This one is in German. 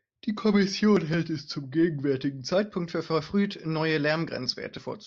Die Kommission hält es zum gegenwärtigen Zeitpunkt für verfrüht, neue Lärmgrenzwerte